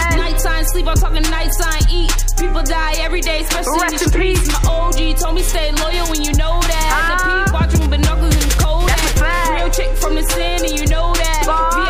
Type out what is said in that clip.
Amen. Nighttime sleep, I'm talking nighttime eat. People die every day, especially Rest in the streets. My OG told me stay loyal when you know